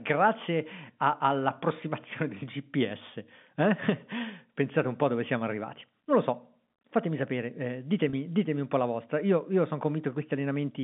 grazie a, all'approssimazione del GPS. Eh? Pensate un po' dove siamo arrivati. Non lo so, fatemi sapere, eh, ditemi, ditemi, un po' la vostra. Io, io sono convinto che questi allenamenti